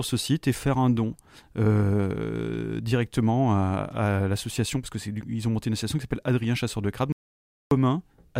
ce site et faire un don directement à, l'association, parce que ils ont monté une association qui s'appelle Adrien Chasseur de Crabes. commun